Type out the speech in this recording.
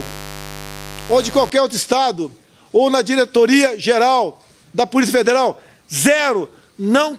ou de qualquer outro estado ou na diretoria geral da Polícia Federal, zero, não